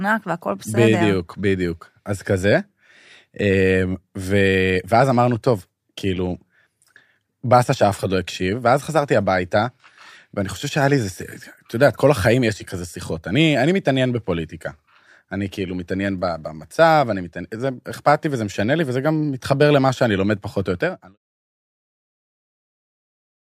ענק והכל בסדר. בדיוק, בדיוק. אז כזה. אמ, ו... ואז אמרנו, טוב, כאילו, באסה שאף אחד לא הקשיב, ואז חזרתי הביתה, ואני חושב שהיה לי איזה... את יודעת, כל החיים יש לי כזה שיחות. אני, אני מתעניין בפוליטיקה. אני כאילו מתעניין במצב, אני מתעניין... זה אכפת לי וזה משנה לי, וזה גם מתחבר למה שאני לומד פחות או יותר. אני לא איזה מומחה, אבל זה מתחבר למה שאני לומד.